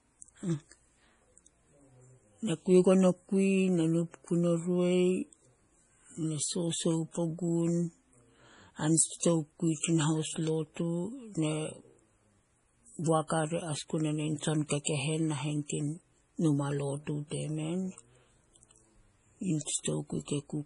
Ne kui ogua nokui, ne nup gun o roi, ne sosoup ogun, anitsi tokui tin haus lotu, ne boak hare as gun ena in tsonkekehen nahen tin numa lotu temen, yi nitsi tokui kei